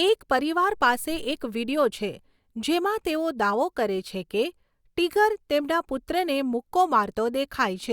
એક પરિવાર પાસે એક વીડિયો છે જેમાં તેઓ દાવો કરે છે કે 'ટિગર' તેમના પુત્રને મુક્કો મારતો દેખાય છે.